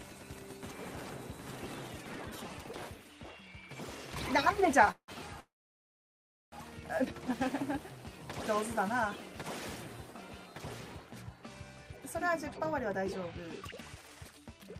なんでじゃ上手だなそれは10%割は大丈夫